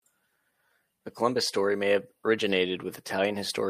The Columbus story may have originated with Italian historian